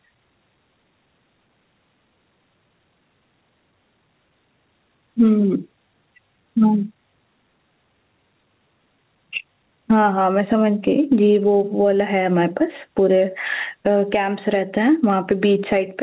हम्म हाँ। हाँ हाँ मैं समझ गई जी वो वो वाला है हमारे पास पूरे कैंप्स रहते हैं वहाँ पे बीच साइड